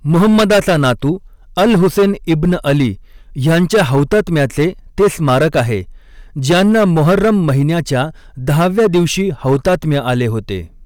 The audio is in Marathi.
मुहम्मदाचा नातू अल हुसेन इब्न अली ह्यांच्या हौतात्म्याचे ते स्मारक आहे, ज्यांना मोहर्रम महिन्याच्या दहाव्या दिवशी हौतात्म्य आले होते.